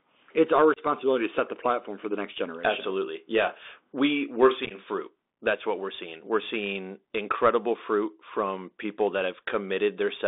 it's our responsibility to set the platform for the next generation. Absolutely. Yeah. We we're seeing fruit that's what we're seeing. We're seeing incredible fruit from people that have committed